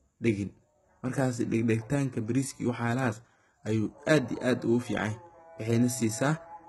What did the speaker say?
dagin, markaasi degtaanka bariiska iyo wax yaabahaas ayuu aad ugu fican yahay, waxeeyna siisa